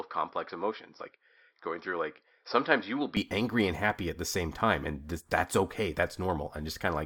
with complex emotions, like going through like sometimes you will be angry and happy at the same time, and th- that's okay, that's normal, and just kind of like